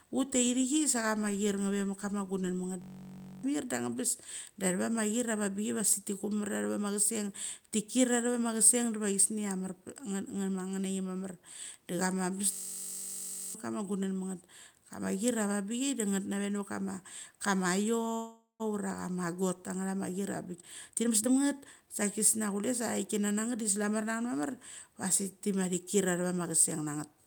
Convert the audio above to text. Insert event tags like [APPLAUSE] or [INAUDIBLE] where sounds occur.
Uta chichai sa chama kir ngeve mit kama gungnmit nget. mir da angebed, da athvama, kir avangbik chia vasik thi komar athvama kiseng. Thi kir thvama. Kiseng va [UNINTELLIGIBLE] [HESITATION] nge na chem mamar, ola chama abes kama gungn mit nget [UNINTELLIGIBLE] kir avangbi chai da nget nave mit kama, kama aicho ura chama got angrama kir. [UNINTELLIGIBLE] Tichemesdem nget sa chesena chule sa thikinangnet de thi slamar nanget mamar vasik thima kir achuma kiseng na nget.